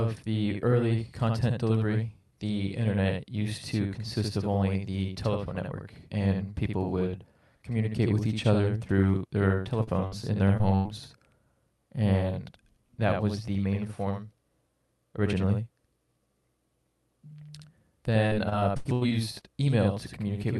the early content delivery, the internet used to consist of only the telephone network, and people would communicate with each other through their telephones in their homes, and that was the main form originally then uh, uh people used email to communicate with